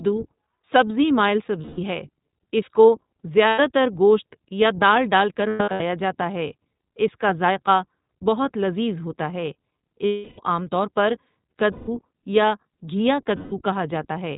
کدو سبزی مائل سبزی ہے اس کو زیادہ تر گوشت یا دال ڈال کر پکایا جاتا ہے اس کا ذائقہ بہت لذیذ ہوتا ہے عام طور پر کدو یا گِھیا کدو کہا جاتا ہے۔